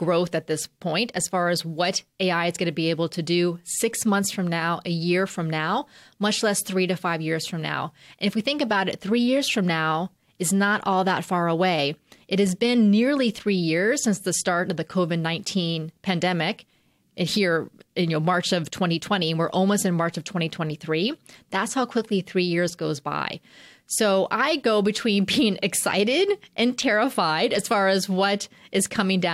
growth at this point as far as what AI is going to be able to do six months from now, a year from now, much less three to five years from now. And if we think about it, three years from now, is not all that far away. It has been nearly three years since the start of the COVID 19 pandemic here in you know, March of 2020. We're almost in March of 2023. That's how quickly three years goes by. So I go between being excited and terrified as far as what is coming